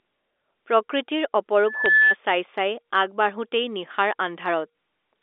প্ৰকৃতিৰ অপৰূপ শোভা চাই চাই আগবাঢোঁতেই নিশাৰ আন্ধাৰত